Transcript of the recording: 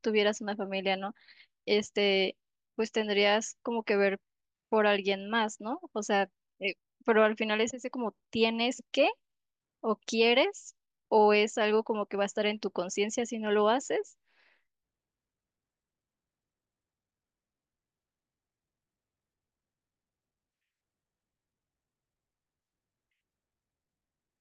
tuvieras una familia, ¿no? este, pues tendrías como que ver por alguien más, ¿no? O sea, eh, pero al final es ese como tienes que o quieres o es algo como que va a estar en tu conciencia si no lo haces.